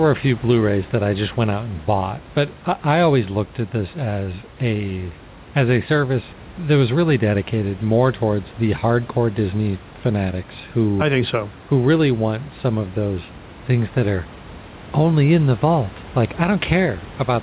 were a few Blu-rays that I just went out and bought, but I-, I always looked at this as a as a service that was really dedicated more towards the hardcore Disney fanatics who I think so who really want some of those things that are only in the vault. Like I don't care about